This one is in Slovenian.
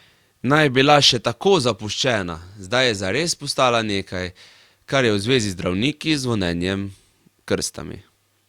Naj je bila še tako zapuščena, zdaj je zares postala nekaj, kar je v zvezi z zdravniki, zvonjenjem, krstami.